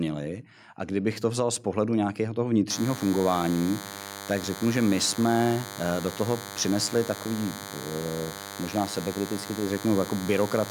doplnili a kdybych to vzal z pohledu nějakého toho vnitřního fungování, tak řeknu, že my jsme eh, do toho přinesli takový, eh, možná sebekriticky teď řeknu, jako byrokratický